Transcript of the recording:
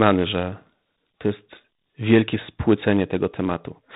że to jest wielkie spłycenie tego tematu.